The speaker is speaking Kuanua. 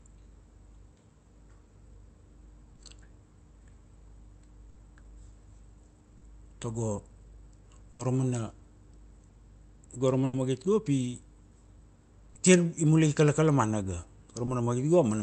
Tago, goramana, go ra mana magit go pi, kir mule i kalakalamanaga. Go ra mana magit go aumana